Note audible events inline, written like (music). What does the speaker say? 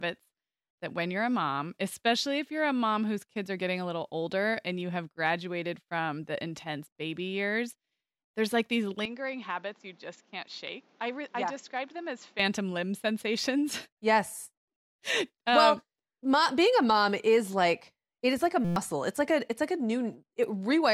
that when you're a mom, especially if you're a mom whose kids are getting a little older and you have graduated from the intense baby years, there's like these lingering habits you just can't shake. I re- yeah. I described them as phantom limb sensations. (laughs) Yes. um, well, being a mom is like it is like a muscle. It's like a it's like a new it rewires